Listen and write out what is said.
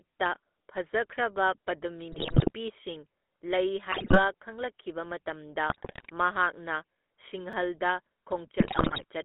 ꯏꯊꯠꯇ ꯐꯖꯈ꯭ꯔꯕ ꯄꯗꯃꯤꯅꯤ ꯅꯨꯄꯤꯁꯤꯡ ꯂꯩ ꯍꯥꯏꯕ ꯈꯪꯂꯛꯈꯤꯕ ꯃꯇꯝꯗ, ꯃꯍꯥꯛꯅ ꯁꯤꯡꯍꯜꯗ ꯈꯣꯡꯆꯠ ꯑꯃ